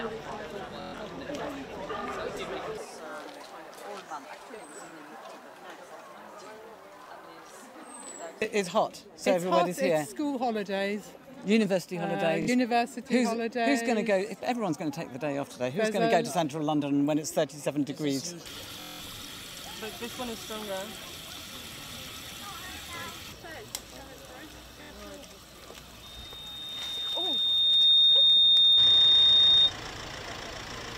it's It's hot, so it's everybody's hot, here. It's school holidays. University uh, holidays. university who's, holidays. Who's going to go? If everyone's going to take the day off today, who's going to go to central London when it's 37 degrees? But this one is stronger.